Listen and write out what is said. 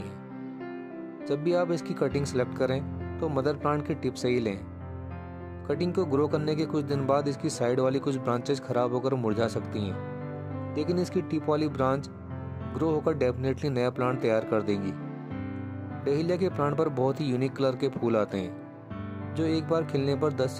हैं जब भी आप इसकी कटिंग सेलेक्ट करें तो मदर प्लांट की टिप से ही लें कटिंग को ग्रो करने के कुछ दिन बाद इसकी साइड वाली कुछ ब्रांचेज खराब होकर मुरझा सकती हैं लेकिन इसकी टिप वाली ब्रांच ग्रो होकर डेफिनेटली नया प्लांट तैयार कर देंगी डहेलिया के प्लांट पर बहुत ही यूनिक कलर के फूल आते हैं जो एक बार खिलने पर 10